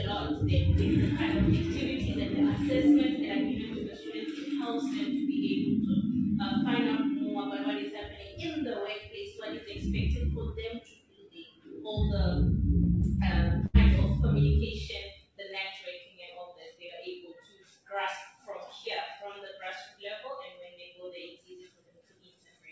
a lot then with the kind of activities and the assessments that are given to the students. It helps them to be able to uh, find out more about what is happening in the workplace, what is expected for them to all the um, kind of communication, the networking and all that, they are able to grasp from here, from the grassroots level, and when they go there, it's easy for them to integrate.